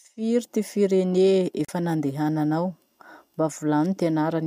Firy ty firene efa nandehananao? Mba volano ty anarany